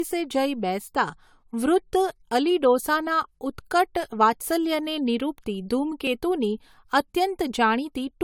જઈ બેસતા વૃદ્ધ અલીડોસાના ઉત્કટ વાત્સલ્યને નિરૂપતી ધૂમકેતુની અત્યંત જાણીતી